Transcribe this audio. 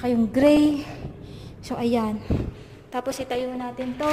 yung gray. So, ayan. Tapos, itayo natin to.